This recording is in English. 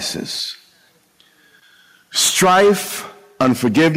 devices. Strife, unforgiveness,